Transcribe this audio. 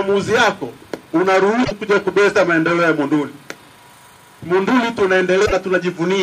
maamuzi yako unaruhusu kuja kubeza maendeleo ya Monduli. Monduli tunaendelea na tunajivunia.